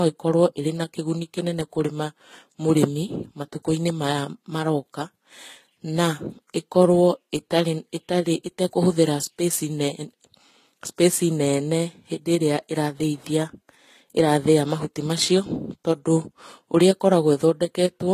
ĩkorwo ĩrĩna kĩgũni kĩnene kũrĩ mũrĩmi, na matukũ-inĩ maya maroka, na ĩkorwo ĩtekũhũthĩra space nene, hindĩ ĩrĩa irathĩa mahuti macio. Tondũ ũrĩa ĩkoragwo ĩthondeketwo,